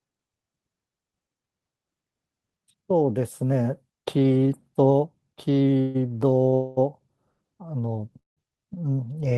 そうですね。木と、木と、あの、うんえ